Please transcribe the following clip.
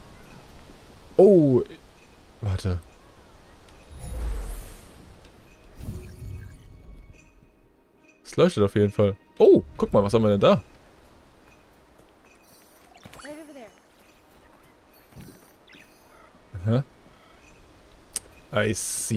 Oh. Warte. Es leuchtet auf jeden Fall. Oh, guck mal, was haben wir denn da? Aha. I see,